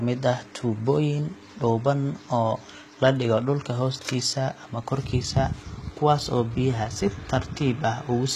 mid ah tuubooyin dhuuban oo la dhigo dhulka hoostiisa ama korkiisa kuwaas oo biyaha si tartiib ah ugu